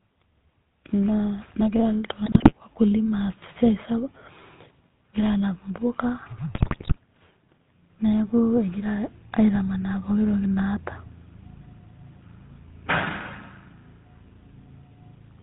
naa nagira iltung'ana cs[wakulima]cs aas esiai sapuk egira aanap impoka, neeku, egira aitamaana pooki toki naata.